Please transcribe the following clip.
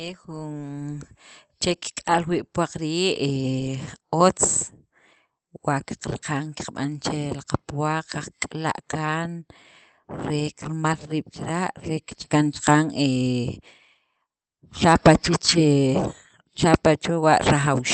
E jun che kik'al wii' puwaq rii' he otz, wa qaqran qaqb'an che qapuwaq, qaqkala' kaan, re qamal riib' chila' re kichakan chaqan he xapa' chech he xapa' chewa' rajawxiik